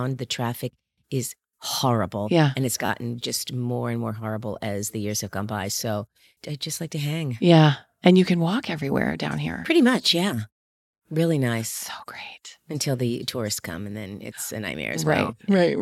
The traffic is horrible. Yeah. And it's gotten just more and more horrible as the years have gone by. So I just like to hang. Yeah. And you can walk everywhere down here. Pretty much, yeah. Really nice. So great. Until the tourists come and then it's a nightmare as right, well. Right,